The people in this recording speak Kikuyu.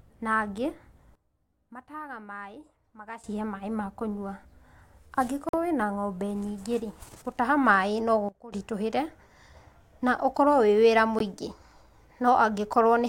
na angĩ, matahaga maĩ magacihe maĩ ma kũnyua. Angĩkorwo wĩna ng'ombe nyingĩ-rĩ, gũtaha maĩ no gũkũritũhĩre, na ũkorwo wĩwĩra mũingĩ. No angĩkorwo